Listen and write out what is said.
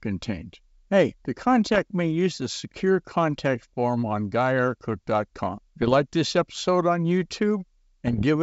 contained. Hey, to contact me, use the secure contact form on GuyRCook.com. If you like this episode on YouTube, and give